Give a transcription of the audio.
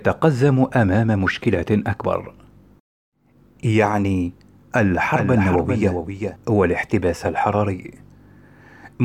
يتقزم امام مشكله اكبر يعني الحرب النوويه والاحتباس الحراري